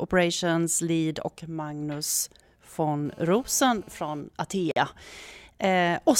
Operations Lead och Magnus von Rosen från Atea. Eh,